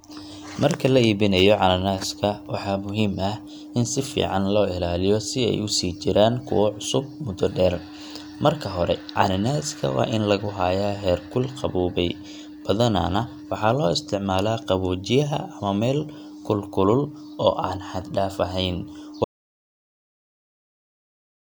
Marka la iibinayo canaanaska, waxaa muhiim ah in si fiican loo ilaaliyo si ay u sii jiraan kuwo cusub muddo dheer. Marka hore, canaanaska waa in lagu hayaa heerkul qaboobay, badanaana waxaa la isticmaalaa qaboojiyaha ama meel kulkulul oo aan xad dhaaf ahayn.